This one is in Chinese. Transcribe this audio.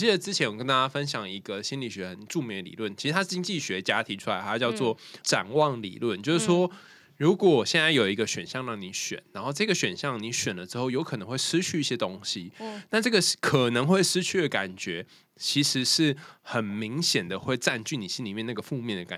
记得之前我跟大家分享一个心理学很著名的理论，其实它是经济学家提出来，它叫做展望理论，就是说如果现在有一个选项让你选，然后这个选项你选了之后，有可能会失去一些东西，那这个可能会失去的感觉。其实是很明显的，会占据你心里面那个负面的感